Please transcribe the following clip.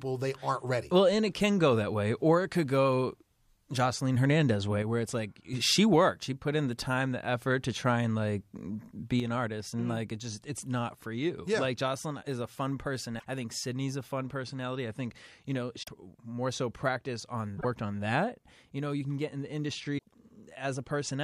people they aren't ready well and it can go that way or it could go Jocelyn Hernandez way, where it's like she worked, she put in the time, the effort to try and like be an artist, and mm-hmm. like it just it's not for you. Yeah. Like Jocelyn is a fun personality. I think Sidney's a fun personality. I think you know pr- more so practice on worked on that. You know, you can get in the industry as a